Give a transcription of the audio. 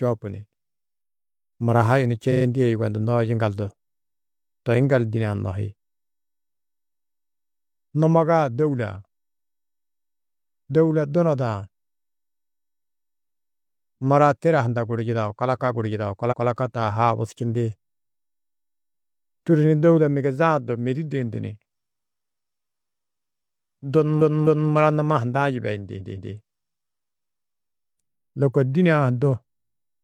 čoopu ni mura ha yunu čendîe yugondunnoó yiŋgaldu toi yiŋgaldu dîne-ã nohi. Numagaa dôula, dôula dunoda-ã mura tira hunda guru yidao kalaka guru yidao, kalaka taa ha abusčindi, tûrru ni dôula migiza-ã du mêdi duyindu ni du numa hundã yibeyindi.